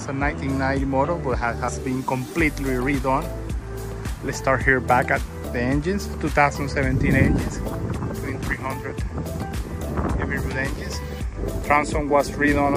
a 1990 model but has been completely redone. Let's start here back at the engines, 2017 engines, between 300 transom was redone